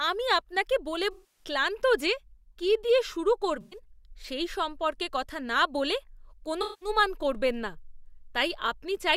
আমি আপনাকে বলে ক্লান্ত যে কী দিয়ে শুরু করবেন সেই সম্পর্কে কথা না বলে কোন অনুমান করবেন না, তাই আপনি